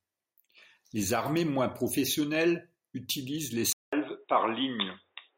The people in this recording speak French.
Les armées moins professionnelles utilisent les salves par ligne.